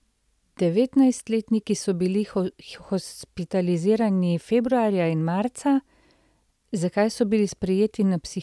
Devetnajstletniki so bili hospitalizirani februarja in marca, zakaj so bili sprejeti na